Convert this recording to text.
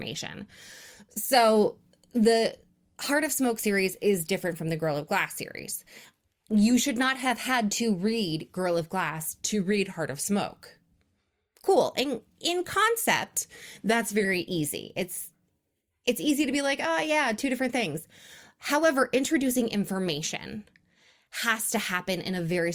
information. So, the Heart of Smoke series is different from the Girl of Glass series. You should not have had to read Girl of Glass to read Heart of Smoke. Cool. And in concept, that's very easy. It's it's easy to be like, "Oh yeah, two different things." However, introducing information has to happen in a very